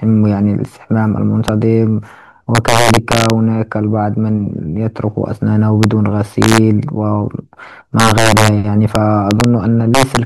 يعني الاستحمام المنتظم وكذلك هناك البعض من يترك أسنانه بدون غسيل وما غيرها يعني فأظن أن ليس